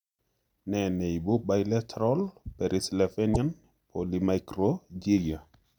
Nee neibu bileteral perisylvanian polymicrogyria